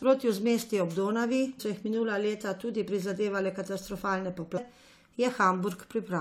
nasprotju z mesti ob Donavi, so jih minula leta tudi prizadevale katastrofalne poplave, je Hamburg